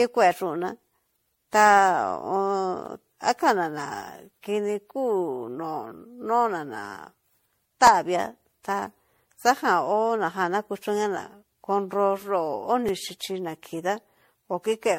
kikue yuná, ta ho o on. akana ná kini kú no nóna ná tavia ha xajan hó najan ná kuchóña na konro yó'o, oni xhichi na kii tá okikue